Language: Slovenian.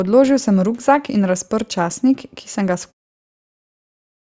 Odložil sem rukzak in razprl časnik, ki sem ga spotoma nabavil v trafiki.